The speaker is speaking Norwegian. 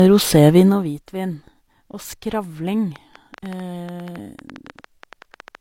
rosévin og hvitvin og skravling